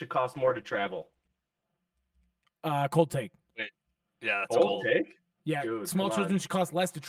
cost more to travel. Uh, cold take. Wait. Yeah, that's cold, cold. take? Yeah, Dude, small children on. should cost less to